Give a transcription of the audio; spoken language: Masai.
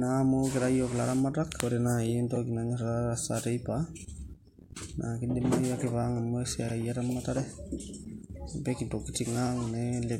naa amu ekira iyiok ilaramatak oree naaji nanyorr atasa teipa na kidimayu ake pangamu esiai eramatare, apik intokitin ang